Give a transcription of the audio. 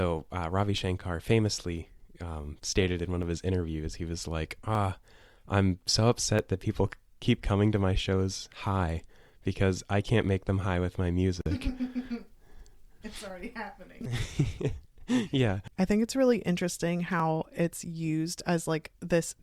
So uh, Ravi Shankar famously um, stated in one of his interviews, he was like, "Ah, I'm so upset that people keep coming to my shows high because I can't make them high with my music. it's already happening. yeah. I think it's really interesting how it's used as like this